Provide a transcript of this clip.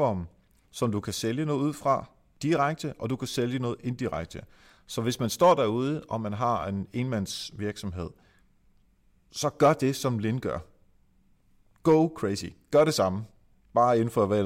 som du kan sælge noget ud fra direkte, og du kan sælge noget indirekte. Så hvis man står derude, og man har en enmandsvirksomhed, så gør det, som Lind gør. Go crazy. Gør det samme. Bare inden for, hvad